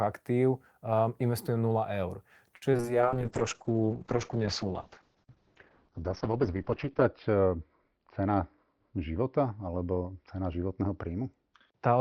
aktív um, investujem 0 eur čo je zjavne trošku, trošku nesúlad. Dá sa vôbec vypočítať e, cena života alebo cena životného príjmu? Tá